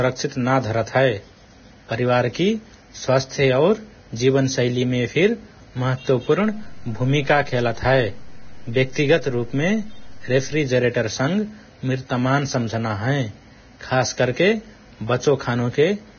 सुरक्षित ना धरत हए, परिवारकि स्वास्थ्य और जीवनशैलीमे फिर महत्वपूर्ण भूमिका खेलत हए । व्यक्तिगत रुपमे, रेफ्रिजरेटरसँग मिर तमान् सम्झना हएँ । खास करके बचो खानुके